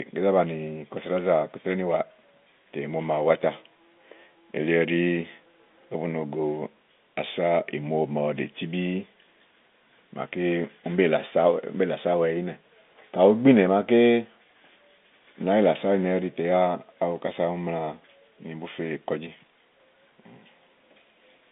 ké zá banìi kɔsìɖózà kɔsíɖa ínìwà tè ìmo màawu àáta. Elí ɛɖí ówo bu no. go asá ìmo màa ɔwɔ ɖè tìbìì màaké úni bé yìlè asá wɛ ínɛ̀. kayi ùú gbi nè màaké nàáa yìlè asá ínɛ ɛ́ɖì tè yáá, awu kása úni mla ni kɔ bù fe ékɔ̀jí.